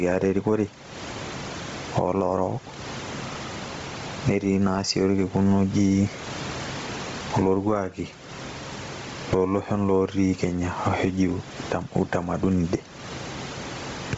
ate erikore, olorook. Netii na si orkekun oji Oloorkuaki, loloshon otii Kenya, oloshi oji Utamaduni day.